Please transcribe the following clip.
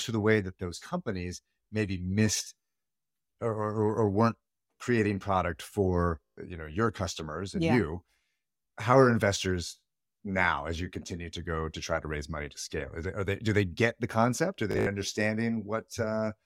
to the way that those companies maybe missed or, or, or weren't creating product for you know your customers and yeah. you. How are investors now as you continue to go to try to raise money to scale? Is it, are they do they get the concept? Are they understanding what uh,